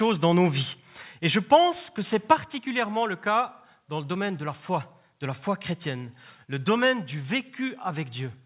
choses dans nos vies. Et je pense que c'est particulièrement le cas dans le domaine de la foi, de la foi chrétienne, le domaine du vécu avec Dieu.